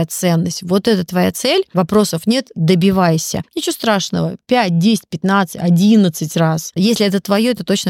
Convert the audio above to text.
ценность, вот это твоя цель, вопросов нет, добивайся. Ничего страшного. 5, 10, 15, 11 раз. Если это твое, это точно